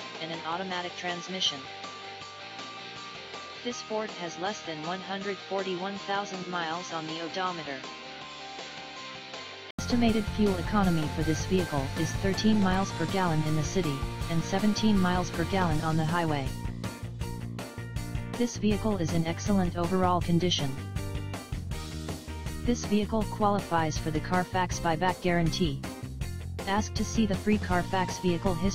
and an automatic transmission. This Ford has less than 141,000 miles on the odometer. Estimated fuel economy for this vehicle is 13 miles per gallon in the city, and 17 miles per gallon on the highway. This vehicle is in excellent overall condition. This vehicle qualifies for the Carfax buyback guarantee. Ask to see the free Carfax vehicle history